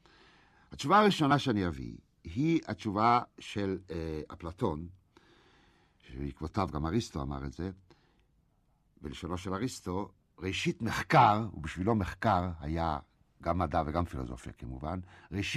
התשובה הראשונה שאני אביא היא התשובה של אה, אפלטון, שבעקבותיו גם אריסטו אמר את זה, בלשונו של אריסטו, ראשית מחקר, ובשבילו מחקר היה גם מדע וגם פילוסופיה כמובן, ראשית